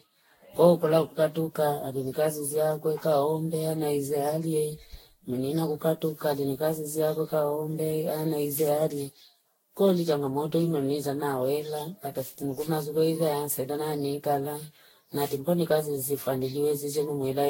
ko kolya kukatukaa alinikazizi yakwe kaa ombwe anazielalie munina kukatoka ni kazizi yakwe kaombwe anaizeali ko nichangamoto imonuiza nawela hata siku kuma uiza sitentenanikala natemboni kazizi zifanikiwe zizedumu